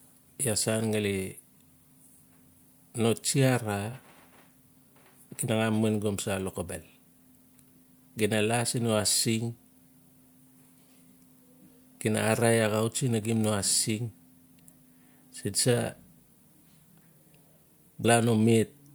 iaa san ngali no tsi arara di na ngam man gomsa lokobel. Gi na la siin no asising gim na ararai axautsi nagim no asising. Sin sa? Bala no met